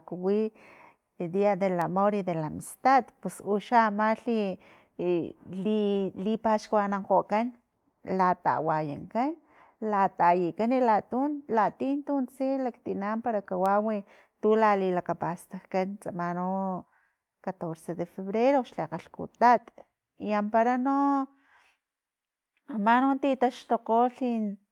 tapakuwi el dia del amor i de la amistad pus uxa amalhi ili lipaxkuanankgokan la tawayankgokan latayikan latun latie tuntse laktina para kawawi tu lalilakapastakan tsama no catorce de febrero xle kgalhkutat, i amapara no mani titaxtukgoli